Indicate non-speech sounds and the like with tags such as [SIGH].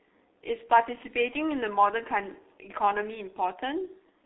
is participating in a modern [UNINTELLIGIBLE] economy important